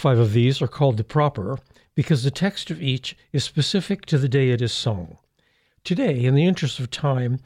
five of these are called the proper because the text of each is specific to the day it is sung. Today, in the interest of time